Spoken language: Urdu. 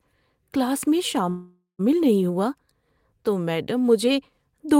کلاس میں شامل نہیں ہوا تو میڈم مجھے